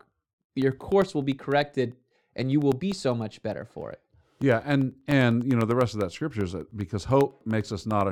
your course will be corrected and you will be so much better for it. Yeah, and and you know the rest of that scripture is that because hope makes us not